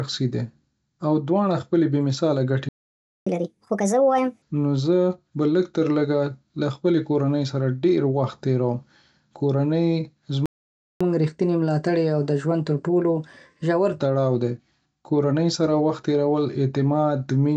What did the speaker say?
شخصي دی، او دواړه خپلې بې‌مثاله ګټې لري، خو که زه ووایم، نو زه به لږ تر لږه له خپلې کورنۍ سره ډېر وخت تېرووم. کورنۍ زموږ ریښه، ملاتړ، او د ژوند تر ټولو ژور تړاو دی. کورنۍ سره وخت تېرول د اعتماد،